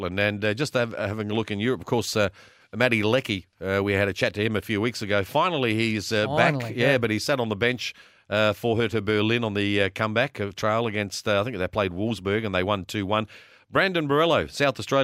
and uh, just have, having a look in Europe, of course. Uh, Matty Leckie, uh, we had a chat to him a few weeks ago. Finally, he's uh, Finally, back. Yeah, yeah, but he sat on the bench uh, for Hertha Berlin on the uh, comeback of trial against, uh, I think they played Wolfsburg and they won 2 1. Brandon Borrello, South Australian